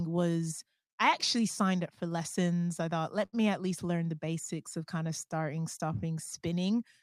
was I actually signed up for lessons. I thought, let me at least learn the basics of kind of starting, stopping, spinning.